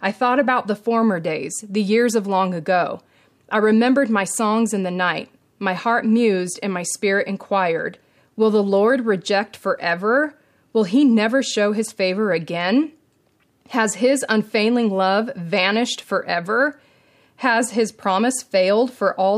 I thought about the former days, the years of long ago. I remembered my songs in the night. My heart mused and my spirit inquired Will the Lord reject forever? Will he never show his favor again? Has his unfailing love vanished forever? Has his promise failed for all